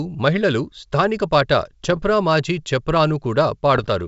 మహిళలు స్థానిక పాట ఛప్ రా మాఝీ ఛప్ రా ను కూడా పాడుతారు.